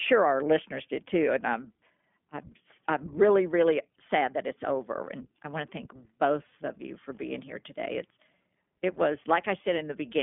sure our listeners did too. And I'm I'm, I'm really, really sad that it's over. And I want to thank both of you for being here today. It's it was like I said in the beginning.